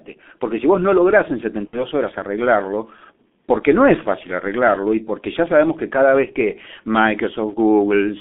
Porque si vos no lográs en 72 horas arreglarlo, porque no es fácil arreglarlo y porque ya sabemos que cada vez que Microsoft, Google,